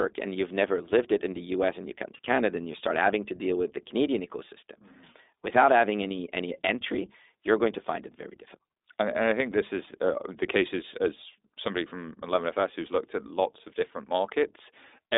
works and you've never lived it in the US and you come to Canada and you start having to deal with the Canadian ecosystem without having any, any entry, you're going to find it very difficult. And, and I think this is uh, the case is as somebody from 11FS who's looked at lots of different markets.